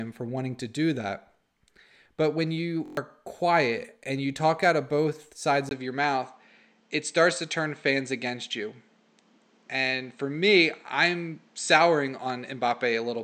him for wanting to do that. But when you are quiet and you talk out of both sides of your mouth, it starts to turn fans against you. And for me, I'm souring on Mbappe a little